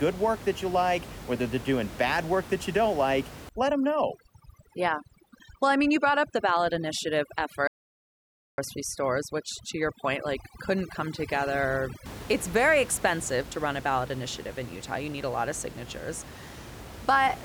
good work that you like, whether they're doing bad work that you don't like, let them know. Yeah. Well, I mean, you brought up the ballot initiative effort grocery stores, which to your point, like couldn't come together. It's very expensive to run a ballot initiative in Utah. You need a lot of signatures. But